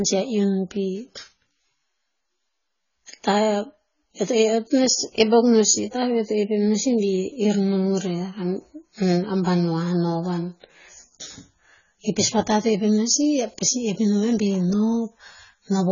tsa iun pih. eo to nes ep bok no sih, tah veh to epep no sih bir nung rer a banuah, a novan. E pes pa tah epep no sih, pasi ep enom yia bi nov, nov po